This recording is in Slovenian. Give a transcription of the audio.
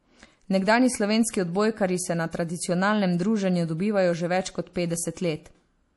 Nekdanji slovenski odbojkarji se na tradicionalnem druženju dobivajo že več kot petdeset let.